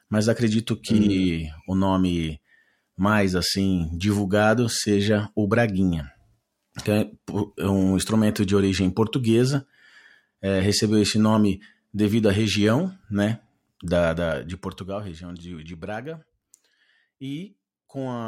mas acredito que hum. o nome mais assim divulgado seja o Braguinha. Então, é, é um instrumento de origem portuguesa, é, recebeu esse nome devido à região, né? da, da, de Portugal, região de, de Braga, e com